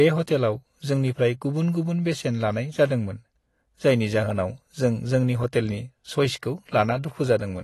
ह'टेलाव जोंनिफ्राय गुबुन-गुबुन बेसेन लानाय जादोंमोन, जायनि जाहोनाव जों जोंनि ह'टेलनि सइसखौ लाना दुखु जादोंमोन।